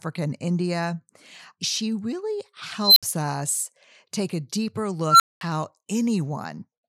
and India. She really helps us take a deeper look how anyone